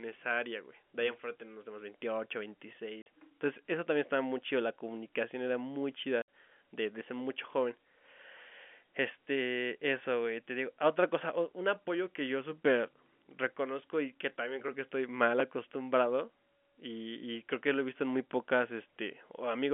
esa área, güey. De ahí en fuera tenemos demás 28, 26. Entonces, eso también estaba muy chido. La comunicación era muy chida de ser mucho joven. Este, eso, güey. Te digo, ah, otra cosa, un apoyo que yo súper reconozco y que también creo que estoy mal acostumbrado. Y, y, creo que lo he visto en muy pocas, este, o amigos